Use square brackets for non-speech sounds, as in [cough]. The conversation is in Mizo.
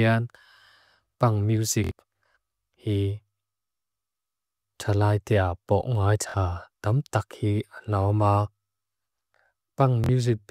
hian. [hesitation] Pang muzik hi tlai tia bok ngoay tsa tam tak hi nauma. [hesitation] Pang muzik